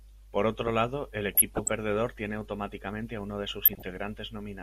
Por otro lado el equipo perdedor tiene automáticamente a uno de sus integrantes